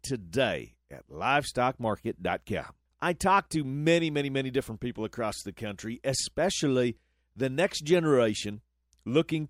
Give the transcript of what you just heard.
today at livestockmarket.com. I talk to many, many, many different people across the country, especially the next generation looking